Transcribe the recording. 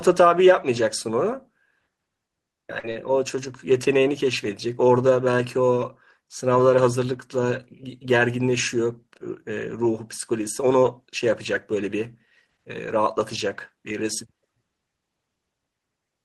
nota tabi yapmayacaksın onu. Yani o çocuk yeteneğini keşfedecek. Orada belki o sınavlara hazırlıkla gerginleşiyor e, ruhu, psikolojisi. Onu şey yapacak böyle bir e, rahatlatacak bir resim.